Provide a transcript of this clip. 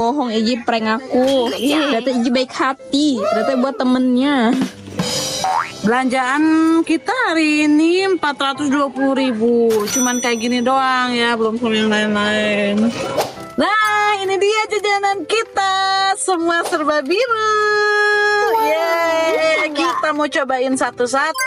bohong, Igi prank aku iya. Ternyata Igi baik hati Ternyata buat temennya belanjaan kita hari ini 420.000 cuman kayak gini doang ya belum sama lain-lain nah ini dia jajanan kita semua serba biru wow, yeay kita mau cobain satu-satu